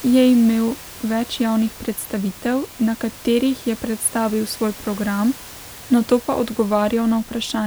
je imel več javnih predstavitev, na katerih je predstavil svoj program, nato pa odgovarjal na vprašanja.